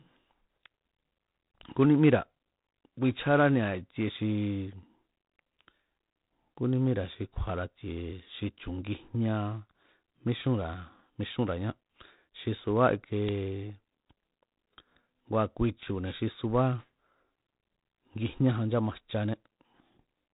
kunimíra̱ kuinchjáránia i̱tsie xi ku̱nimíra̱ xi kju̱a̱ra̱ tsi̱e̱ xi chu̱ ngijñá míxunra̱ñá xi subá i̱kie ngua kui chu̱ne̱ xi subá ngijñájan nchámajchané